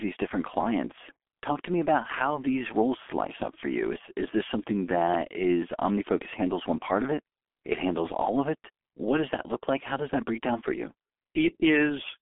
these different clients. Talk to me about how these roles slice up for you. Is is this something that is OmniFocus handles one part of it? It handles all of it. What does that look like? How does that break down for you? It is